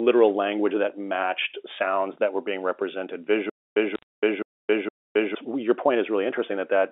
literal language that matched sounds that were being represented visually. your point is really interesting that that